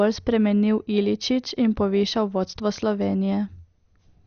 gol spremenil Iličić in povišal vodstvo Slovenije.